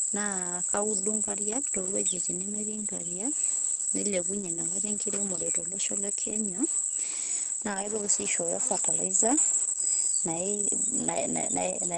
na kaud inkariak toweujitin nemetii inkariak nailepunyie ntokitin enkiremore tolosho lekenya, na katoki si aishoyo ferterliza